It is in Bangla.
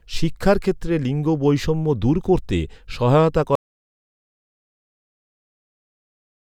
শিক্ষার ক্ষেত্রে লিঙ্গ বৈষম্য দূর করতে সহায়তা